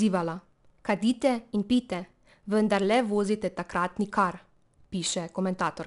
pozivala: "Kadite in pijte, vendar le vozite takrat nikar," piše komentatorka.